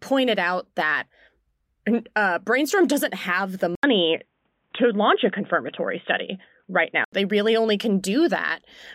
pointed out that uh, Brainstorm doesn't have the money to launch a confirmatory study right now. They really only can do that